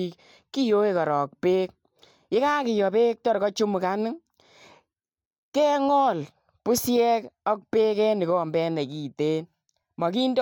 kiyoe korong beek, yekakiyoo beek kotor kochumugan kengool busyeek ak beek en ikombet nekiten. Mokindo